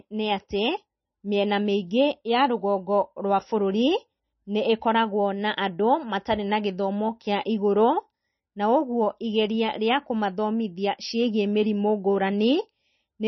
nĩ atĩ, mĩena mĩingĩ ya rũgongo rwa bũrũri nĩĩkoragwo na andũ matarĩ na gĩthomo kĩa igũrũ, na ũguo igeria rĩa kũmathomithia ciĩgie mĩrimũ ngũrani nĩ